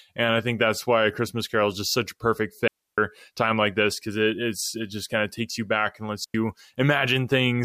and I think that's why Christmas Carol is just such a perfect fit for time like this because it it's it just kind of takes you back and lets you imagine things.